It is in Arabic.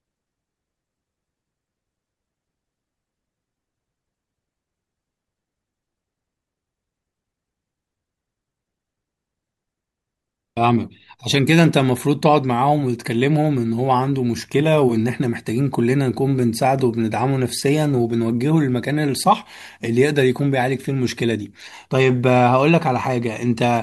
فاهمك عشان كده انت المفروض تقعد معاهم وتكلمهم ان هو عنده مشكلة وان احنا محتاجين كلنا نكون بنساعده وبندعمه نفسيا وبنوجهه للمكان الصح اللي يقدر يكون بيعالج فيه المشكلة دي طيب آه، هقول لك على حاجة انت